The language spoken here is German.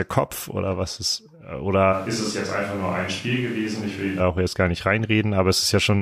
Kopf oder was ist, oder ist es jetzt einfach nur ein Spiel gewesen? Ich will ihn da auch jetzt gar nicht reinreden, aber es ist ja schon